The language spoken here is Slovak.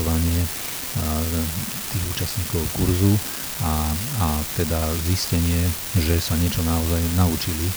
otestovanie eh, tých účastníkov kurzu a, a teda zistenie, že sa niečo naozaj naučili.